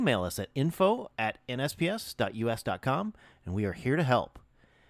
email us at info at nsps.us.com, and we are here to help.